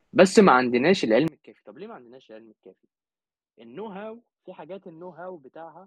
بس ما عندناش العلم الكافي طب ليه ما عندناش العلم الكافي النو هاو في حاجات النو هاو بتاعها